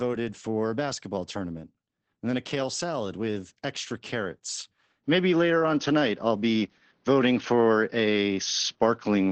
voted for a basketball tournament and then a kale salad with extra carrots. Maybe later on tonight, I'll be voting for a sparkling